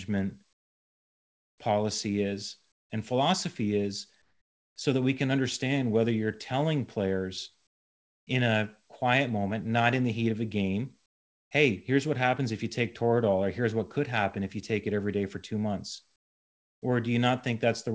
management policy is and philosophy is so that we can understand whether you're telling players in a quiet moment, not in the heat of a game, hey, here's what happens if you take Toradol, or here's what could happen if you take it every day for two months or do you not think that's the